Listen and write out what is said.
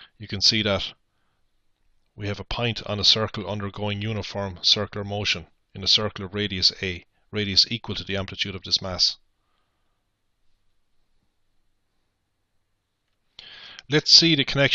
you can see that we have a point on a circle undergoing uniform circular motion in a circle of radius A, radius equal to the amplitude of this mass. Let's see the connection